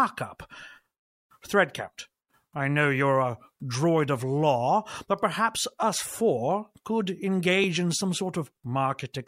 markup. Thread I know you're a droid of law, but perhaps us four could engage in some sort of market